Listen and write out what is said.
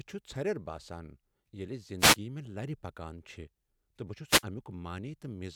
چُھ ژھریر باسان ییٚلہ زنٛدگی مےٚ لرِ پكان چھِ تہٕ بہٕ چھس اَمِیُک معنے تہٕ